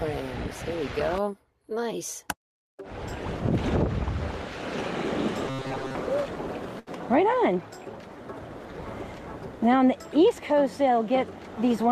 clams. Here we go. Nice. Right on. Now on the East Coast, they'll get these ones